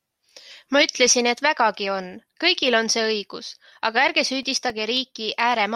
Ma ütlesin, et vägagi on, kõigil on see õigus, aga ärge süüdistage riiki